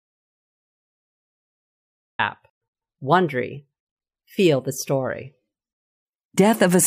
app. Wondery. Feel the story. Death of a